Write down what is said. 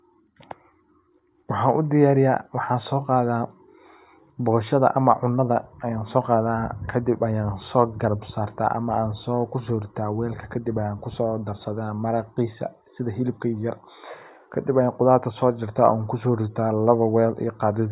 Waxan u diyariya oo boshada ayan so qataa oo cunada aya garab digta welka kadib ayan kuso dadsadha maraqisa ,sidha xilibka yaryar kadib ayan khudarta so jajarta ,oo kusorita laba wel iyo qadadisa.